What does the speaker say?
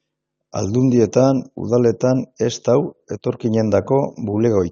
Aldundietan, udaletan, ez dago etorkinentzako bulegorik.